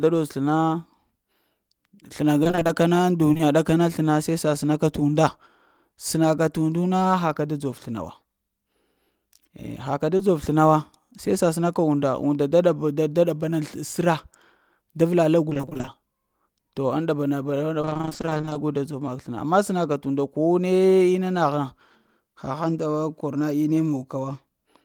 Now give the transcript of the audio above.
da ɗots slna sləna ŋgane ɗakana ɗakana ŋ duniya ɗakana seh sasənaka t’ undu sənaka t’ undu na haka da dzov sləna wa. Eh haka da dzor slna wa se sasena ka unda da ɗaba na səra, da vla la gula-gula. To ŋ ɗabana ɗaba haŋ səra na ola dzov mak sina. Amma səna ka t’ undu nda ko ne inna na ha, hahaŋ da kor na inne mog ka woi.